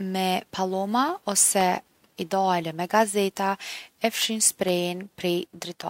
me palloma ose ideale me gazeta e fshin sprejin prej